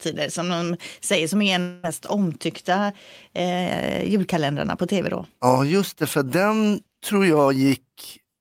som de säger som är en mest omtyckta eh, julkalendrarna på tv då. Ja just det, för den tror jag gick,